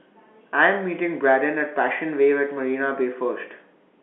I Am meeting Braden At Passion Wave At Marina Bay First